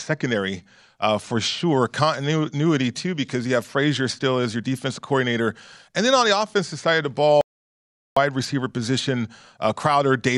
secondary uh, for sure. Continuity too, because you have Frazier still as your defensive coordinator, and then on the offensive side of the ball, wide receiver position, uh, Crowder,